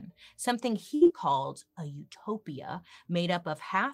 something he called a utopia made up of half